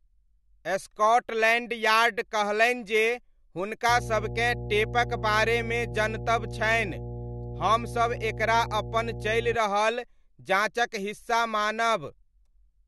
Scotland Yard कहलनि जे हुनकासबकेँ 'टेपक बारेमे जनतब छनि , हमसब एकरा अपन चलि रहल जाँचक हिस्सा मानब '।